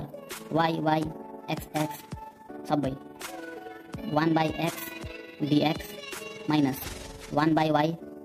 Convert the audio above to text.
और Y Y X X सब one by X D X minus one by Y